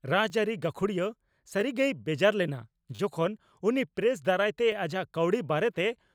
ᱨᱟᱡᱽ ᱟᱹᱨᱤ ᱜᱟᱹᱠᱷᱩᱲᱤᱭᱟᱹ ᱥᱟᱹᱨᱤᱜᱮᱭ ᱵᱮᱡᱟᱨ ᱞᱮᱱᱟ ᱡᱚᱠᱷᱚᱱ ᱩᱱᱤ ᱯᱨᱮᱥ ᱫᱟᱨᱟᱭᱛᱮ ᱟᱡᱟᱜ ᱠᱟᱹᱣᱰᱤ ᱵᱟᱨᱮᱛᱮ